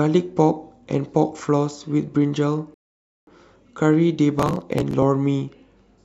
Garlic Pork and Pork Floss with Brinjal Kari Debal and Lor Mee